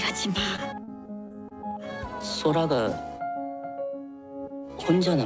말하지 마 소라가 혼자